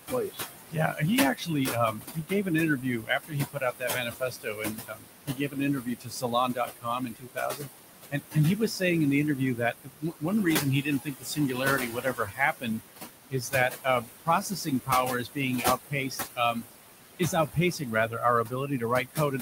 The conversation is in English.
replaced. Yeah, he actually um, he gave an interview after he put out that manifesto, and um, he gave an interview to Salon.com in 2000. And, and he was saying in the interview that uh, w- one reason he didn't think the singularity would ever happen is that um, processing power is being outpaced. Um, is outpacing rather our ability to write code. In other words,